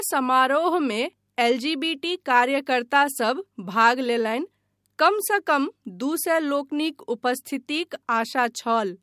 समारोहमे एलजीबीटी कार्यकर्तासभ भाग लेलनि, कमसँ कम दू सए लोकनिक उपस्थितिक आशा छल।